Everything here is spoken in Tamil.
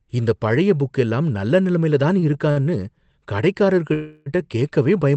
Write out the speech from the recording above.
இந்த பழைய புக் எல்லாம் நல்ல நிலைமையில தான் இருக்கான்னு கடைக்காரர்கிட்ட கேக்கவே